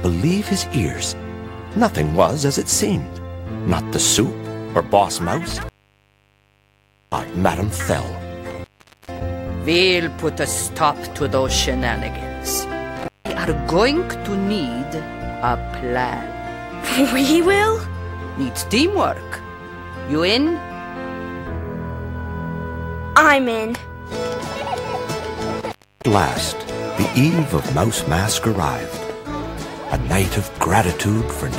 believe his ears. Nothing was as it seemed. Not the soup or Boss Mouse, Madame Fell. We'll put a stop to those shenanigans, but are going to need a plan. We will? Needs teamwork. You in? I'm in. last, the eve of Mouse Mask arrived. A night of gratitude for